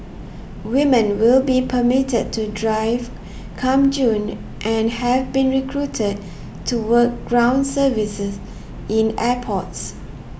women will be permitted to drive come June and have been recruited to work ground service in airports